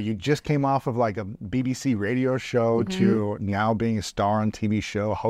you just came off of like a BBC radio show mm-hmm. to now being a star on TV show,